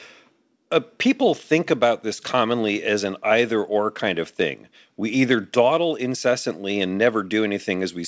uh, people think about this commonly as an either or kind of thing. We either dawdle incessantly and never do anything as we